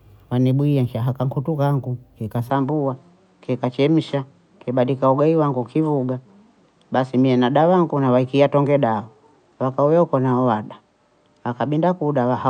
wanibwiye nshahaka kutu kangu kikasambua, kikachemsha, kibandika ugayi wangu, kivuuga, basi mie nada wangu nawaekea tonge dao wakauya huko na wao wada, wakabinda kuda